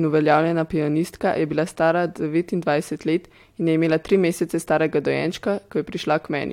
in uveljavljena pianistka, je bila stara devetindvajset let in je imela tri mesece starega dojenčka, ko je prišla k meni.